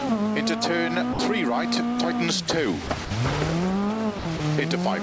into turn three right, tightens two, into five